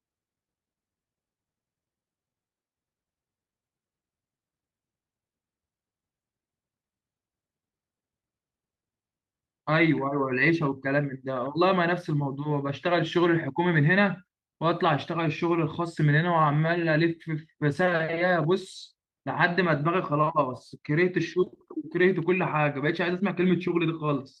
ايوه ايوه العيشه والكلام من ده والله ما نفس الموضوع بشتغل الشغل الحكومي من هنا واطلع اشتغل الشغل الخاص من هنا وعمال الف في ساقية بص لحد ما دماغي خلاص كرهت الشغل وكرهت كل حاجه بقيتش عايز اسمع كلمه شغل دي خالص